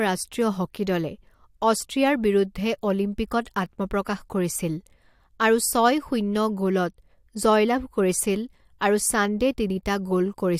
ৰাষ্ট্ৰীয় হকী দলে অষ্ট্ৰিয়াৰ বিৰুদ্ধে অলিম্পিকত আত্মপ্ৰকাশ কৰিছিল আৰু ছয় শূণ্য গ'লত জয়লাভ কৰিছিল আৰু চান্দে তিনিটা গ'ল